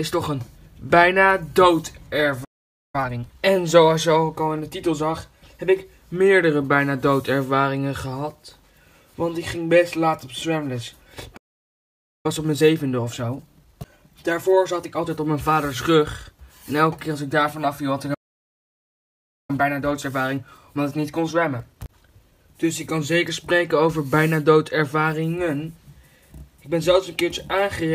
is toch een bijna doodervaring. En zoals je ook al in de titel zag, heb ik meerdere bijna doodervaringen gehad. Want ik ging best laat op zwemles, pas op mijn zevende of zo. Daarvoor zat ik altijd op mijn vaders rug. En elke keer als ik daarvan viel, had ik een bijna doodservaring, omdat ik niet kon zwemmen. Dus ik kan zeker spreken over bijna doodervaringen. Ik ben zelfs een keertje aangereden